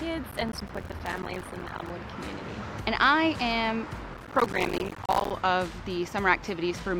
kids and support the families in the Elmwood community. And I am programming all of the summer activities for